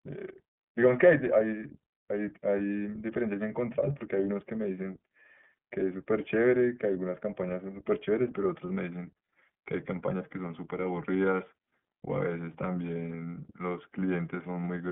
Eh, digamos que hay, hay, hay, hay diferencias encontradas porque hay unos que me dicen que es súper chévere, que algunas campañas son súper chéveres, pero otros me dicen que hay campañas que son súper aburridas o a veces también los clientes son muy